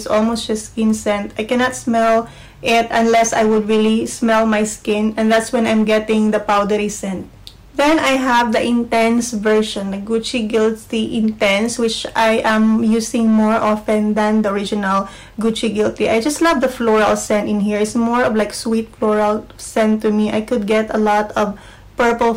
almost just skin scent. I cannot smell it unless I would really smell my skin and that's when I'm getting the powdery scent. Then I have the intense version, the Gucci Guilty Intense, which I am using more often than the original Gucci Guilty. I just love the floral scent in here. It's more of like sweet floral scent to me. I could get a lot of purple